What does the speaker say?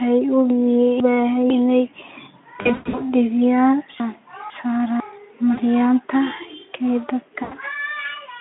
u baahan yihiin inay diiradda saaraan maareynta kheyraadka.